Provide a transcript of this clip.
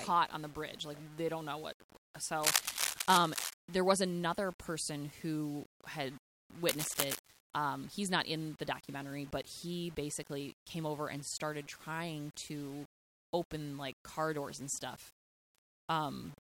caught on the bridge. Like right. they don't know what so um there was another person who had witnessed it. Um, he's not in the documentary, but he basically came over and started trying to open like car doors and stuff um,